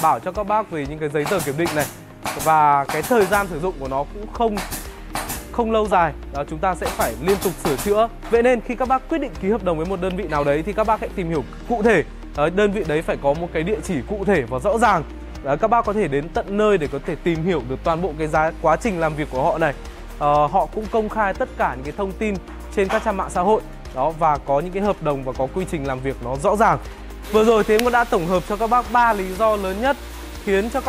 bảo cho các bác về những cái giấy tờ kiểm định này Và cái thời gian sử dụng của nó cũng không không lâu dài đó, Chúng ta sẽ phải liên tục sửa chữa Vậy nên khi các bác quyết định ký hợp đồng với một đơn vị nào đấy thì các bác hãy tìm hiểu cụ thể Đơn vị đấy phải có một cái địa chỉ cụ thể và rõ ràng à, các bác có thể đến tận nơi để có thể tìm hiểu được toàn bộ cái giá quá trình làm việc của họ này à, họ cũng công khai tất cả những cái thông tin trên các trang mạng xã hội đó và có những cái hợp đồng và có quy trình làm việc nó rõ ràng vừa rồi thì em cũng đã tổng hợp cho các bác ba lý do lớn nhất khiến cho các